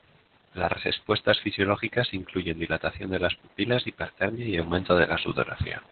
Las respuestas fisiológicas incluyen dilatación de las pupilas, hipertermia y aumento de la sudoración.